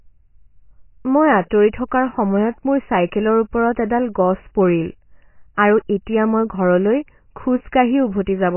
মই আঁতৰি থকাৰ সময়ত মোৰ চাইকেলৰ ওপৰত এডাল গছ পৰিল, আৰু এতিয়া মই ঘৰলৈ খোজ কাঢ়ি উভতি যাব